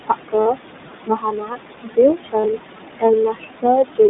Pakkeer Mohamed Bill Chen and Nasir